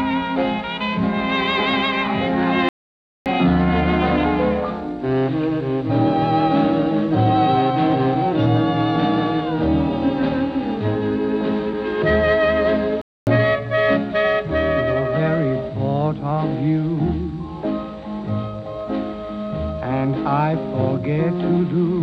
of you. And I forget to do